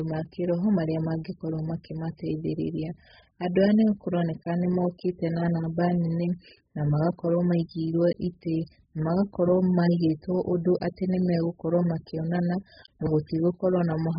makĩroho marĩa mangĩkorwo makĩmateithĩrĩria. Andũ aya nĩ kũroneka nĩ mokĩte na namba nene, na magakorwo maigĩirwo itĩ, magakorwo maigĩtwo ũndũ atĩ nĩ magũkorwo makĩonana, na gũtigũkorwo na